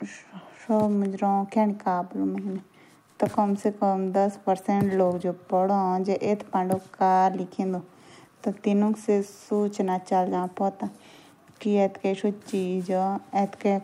पोस्टर लोगु